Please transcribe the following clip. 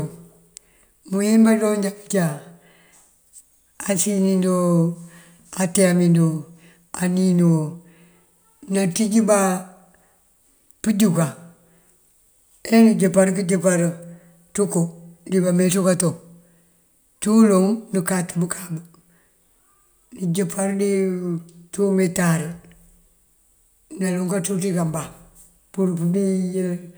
mëwín banjoojá bunjá asínindoo atímindoo anínuwoo nanţíj bá pëjúkan ayá nënjëmpar kënjëmpar ţënko dí bamenţú kato. Uncí uloŋ nënkaţ bënkáab nënjëmpar dí ţí umeetari naloŋ kanţú ţí kambaŋ pur pëbí yël